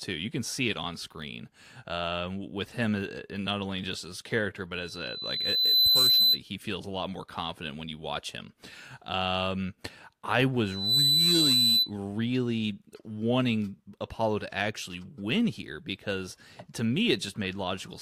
too. You can see it on screen uh, with him, and uh, not only just as character, but as a like personally, he feels a lot more confident when you watch him. Um, I was really, really wanting Apollo to actually win here because to me it just made logical